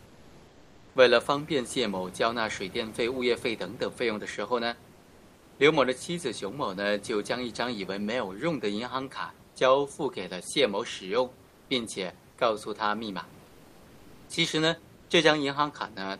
为了方便谢某交纳水电费、物业费等等费用的时候呢。刘某的妻子熊某呢，就将一张以为没有用的银行卡交付给了谢某使用，并且告诉他密码。其实呢，这张银行卡呢，